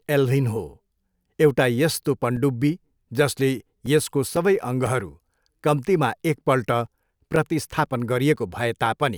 Elvin हो, एउटा यस्तो पनडुब्बी जसले यसको सबै अङ्गहरू कम्तीमा एकपल्ट प्रतिस्थापन गरिएको भए तापनि